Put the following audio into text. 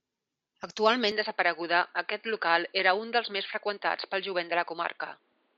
Actualment desapareguda, aquest local era un dels més freqüentats pel jovent de la comarca.